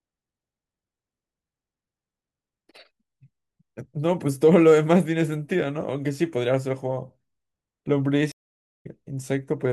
No, pues todo lo demás tiene sentido, ¿no? Aunque sí, podría ser jugado. Lombriz insecto puede